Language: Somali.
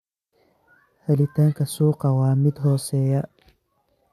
Helitaanka suuqu waa mid hooseeya.